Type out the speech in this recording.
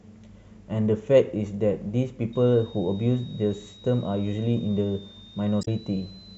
and the fact is that these people who abuse the system are usually in the minority